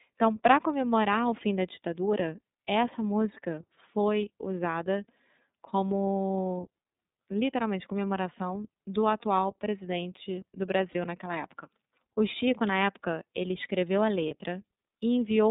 Então, para comemorar o fim da ditadura, essa música foi usada como literalmente comemoração do atual presidente do Brasil naquela época. O Chico, na época, ele escreveu a letra e enviou